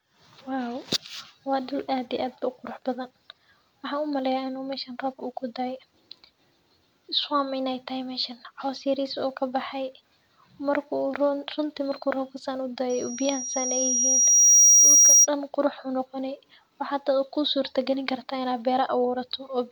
wow! waa dul aad iyo aad u qurux badan waxaan u maleeyahay inuu meeshan roobka uu ku da-ay swamp inaay taahay messha coows yariis u kabahaay runti marku roob san u da-ay uu biyahaan saan aay yihin ,duulka daan qurux u noqoni , waxa hata kusurta gelin karta inaa beera abuurato oo